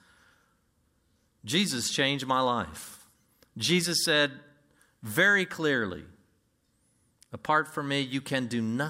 Jesus changed my life. Jesus said very clearly, Apart from me, you can do